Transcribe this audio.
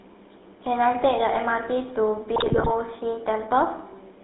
can I take the M R T to Beeh Low See Temple